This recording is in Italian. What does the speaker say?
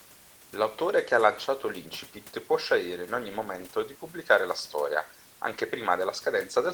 L'autore che ha lanciato l'Incipit può scegliere in ogni momento di pubblicare la storia, anche prima della scadenza del